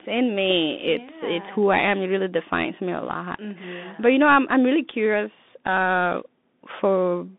in me. It's yeah. it's who I am. It really defines me a lot. Mm-hmm. But you know, I'm I'm really curious uh, for